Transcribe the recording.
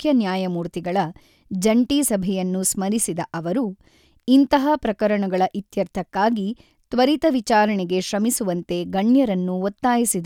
ನ್ಯಾಯಮೂರ್ತಿಗಳ ಜಂಟಿ ಸಭೆಯನ್ನು ಸ್ಮರಿಸಿದ ಅವರು, ಇಂತಹ ಪ್ರಕರಣಗಳ ಇತ್ಯರ್ಥಕ್ಕಾಗಿ ತ್ವರಿತ ವಿಚಾರಣೆಗೆ ಶ್ರಮಿಸುವಂತೆ ಗಣ್ಯರನ್ನು ಒತ್ತಾಯಿಸಿದರು.